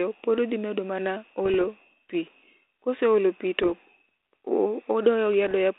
pod odhi mana olo pii . Koseolo pii to odoyo gi adoya